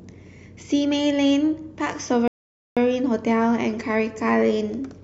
Simei Lane Parc Sovereign Hotel and Karikal Lane